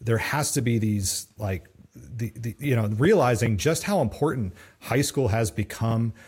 There has to be these like the, the, you know realizing just how important high school has become